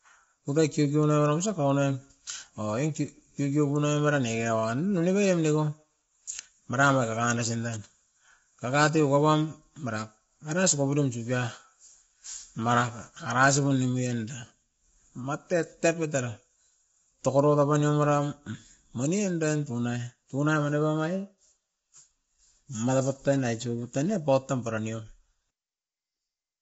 kotai kiukiu o nauara musaka omain, oa e kiukiu punai mara neio wan neko en neko maran na maran ne sinnan, kakateo kokom mara, mara sipa purum tsutsia, mara karasipu nimui anda. Matet tep oit tara toko oroiro pan ne maram, manien den tunai, tunai paniku mai, maratot tenai tsugu tania bautam para niot.